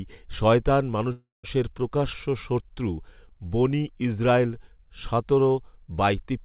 শয়তান মানুষের প্রকাশ্য শত্রু' বনী ইসরাঈল সতেরো বাই